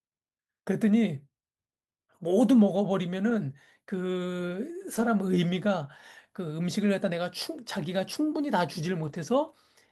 그랬더니 모두 먹어버리면은 그 사람 의미가 그 음식을 갖다 내가 충, 자기가 충분히 다 주질 못해서